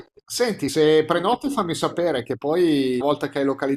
senti, se prenoti fammi sapere che poi volta che hai localizzato